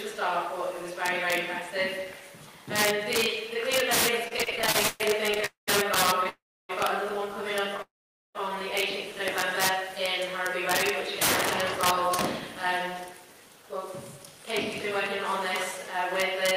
Um, the, the clear days and skip days, have been going.